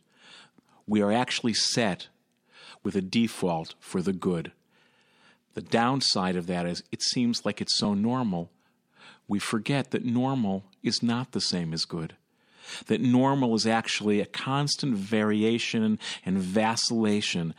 We are actually set with a default for the good. The downside of that is it seems like it's so normal. We forget that normal is not the same as good. That normal is actually a constant variation and vacillation